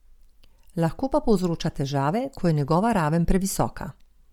Lahko pa povzroča težave, ko je njegova raven previsoka.